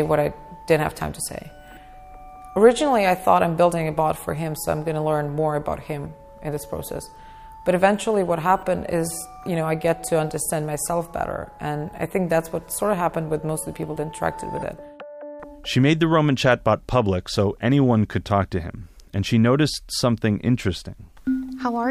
what I didn't have time to say. Originally, I thought I'm building a bot for him, so I'm going to learn more about him in this process. But eventually, what happened is, you know, I get to understand myself better. And I think that's what sort of happened with most of the people that interacted with it. She made the Roman chatbot public so anyone could talk to him. And she noticed something interesting. How are